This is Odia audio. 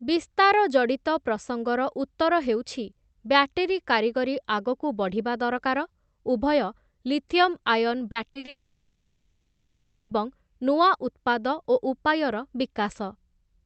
ବିସ୍ତାର ଜଡ଼ିତ ପ୍ରସଙ୍ଗର ଉତ୍ତର ହେଉଛି, ବ୍ଯାଟେରୀ କାରିଗରି ଆଗକୁ ବଢ଼ିବା ଦରକାର, ଉଭୟ, ଲିଥିୟମ ଆୟନ ବ୍ଯାଟେରୀର ଏବଂ ନୂଆ ଉତ୍ପାଦ ଓ ଉପାୟର ବିକାଶ ।